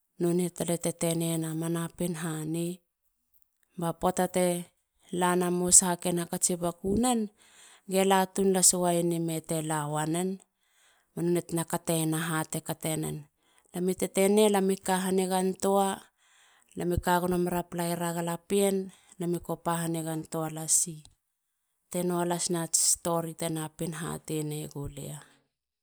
nonei tala tetennena. ma napin hanei. ba poata te lanama suhu ken hakatsi bakunen gela tun las wayeni me te la wanen. banei tena kateyena hatena kate nen. lami tetene. lami ka hanigantua. lami kagonomeira palabina galapien. lam i ka hanigantua. Te nua las nats story te napin hhatei negulia.